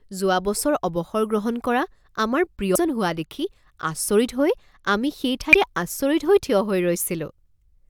যোৱা বছৰ অৱসৰ গ্ৰহণ কৰা আমাৰ প্ৰিয় শিক্ষকজন হোৱা দেখি আচৰিত হৈ আমি সেই ঠাইতে আচৰিত হৈ থিয় হৈ ৰৈছিলোঁ।